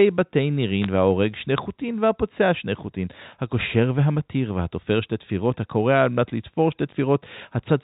בתי נירין וההורג שני חוטין והפוצע שני חוטין, הקושר והמתיר והתופר שתי תפירות, הקורע על מנת לתפור שתי תפירות, הצד